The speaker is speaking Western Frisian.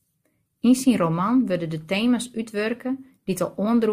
Yn syn roman wurde de tema's útwurke dy't al oandroegen